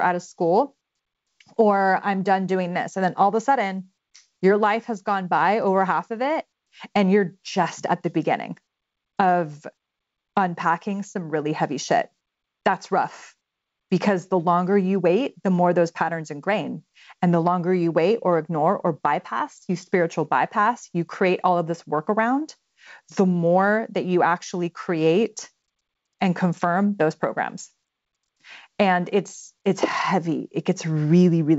out of school or I'm done doing this. And then all of a sudden, your life has gone by over half of it, and you're just at the beginning of unpacking some really heavy shit. That's rough because the longer you wait, the more those patterns ingrain. And the longer you wait or ignore or bypass, you spiritual bypass, you create all of this workaround, the more that you actually create and confirm those programs and it's it's heavy it gets really really